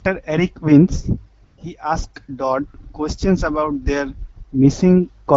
After Eric wins, he asks Dodd questions about their missing